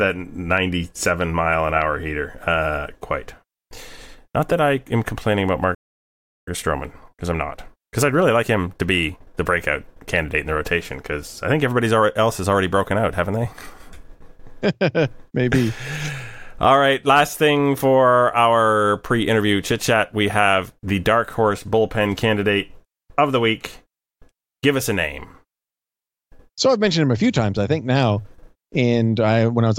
that 97 mile an hour heater uh, quite. Not that I am complaining about Marcus Stroman because I'm not. Because I'd really like him to be the breakout candidate in the rotation because I think everybody else is already broken out, haven't they? Maybe. All right, last thing for our pre interview chit chat. We have the Dark Horse bullpen candidate of the week. Give us a name. So I've mentioned him a few times, I think now. And I, when I was